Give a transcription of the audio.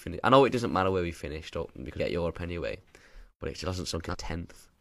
finished. I know it doesn't matter where we finished up because get Europe anyway but it still hasn't sunk in tenth.